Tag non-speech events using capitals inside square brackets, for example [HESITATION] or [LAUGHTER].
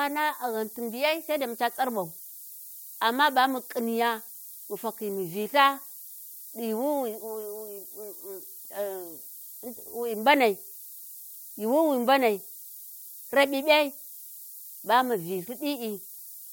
naha a ghanti biyai sai dai maca tsarɓau. Amma ba mu ƙhiniya mu fakhi mu Viltha ai yiwu wi wi wi ab uh [HESITATION] wi mbanai, yuuwi wi mbanai, raɓiɓya ba mu Vyi ɗi'i